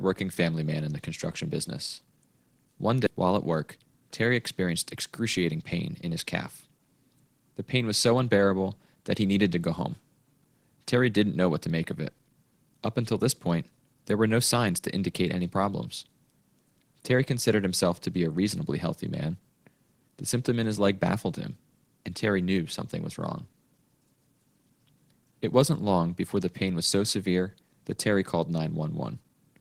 hard-working family man in the construction business. One day, while at work, Terry experienced excruciating pain in his calf. The pain was so unbearable that he needed to go home. Terry didn't know what to make of it. Up until this point, there were no signs to indicate any problems. Terry considered himself to be a reasonably healthy man. The symptom in his leg baffled him, and Terry knew something was wrong. It wasn't long before the pain was so severe that Terry called 911.